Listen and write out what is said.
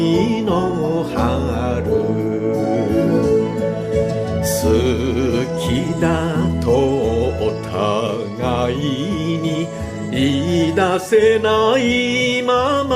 の春好きだとお互いに言い出せないま